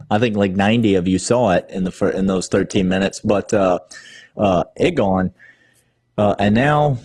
I think like 90 of you saw it in the in those 13 minutes. But uh, uh, it gone, uh, and now